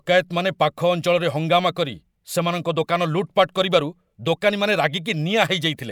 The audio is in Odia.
ଡକାୟତମାନେ ପାଖ ଅଞ୍ଚଳରେ ହଙ୍ଗାମା କରି ସେମାନଙ୍କ ଦୋକାନ ଲୁଟ୍‌ପାଟ କରିବାରୁ ଦୋକାନୀମାନେ ରାଗିକି ନିଆଁ ହେଇଯାଇଥିଲେ।